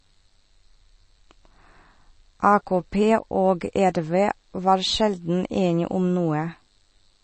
AKP og RV var sjelden enig om noe.